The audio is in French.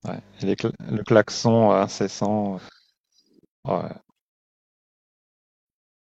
Ouais, et les cla- le klaxon euh, incessant. euh, ouais.